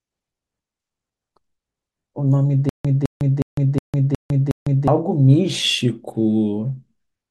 O nome dele algo místico.